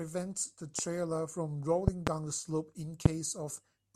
prevents the trailer from rolling down the slope in case of